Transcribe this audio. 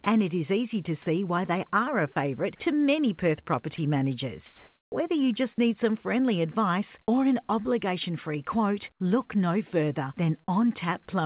and it is easy to see why they are a favourite to many Perth property managers. Whether you just need some friendly advice or an obligation free quote, look no further than On Tap Plumbing